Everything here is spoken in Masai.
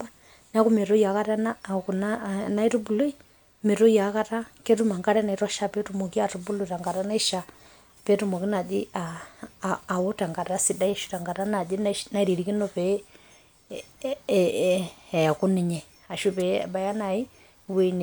neaku motoyu aikata kuna ena aitubului ,metoyu aikata ketum enkare naitosha etumoki atubulu tenkata naishiaa ,petumoki naji ao tenkata sidai ashu naji tenkata nairirikino pe aku ninye ashu pebaya nai ewuei